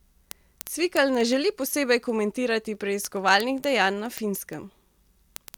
Cvikl ne želi posebej komentirati preiskovalnih dejanj na Finskem.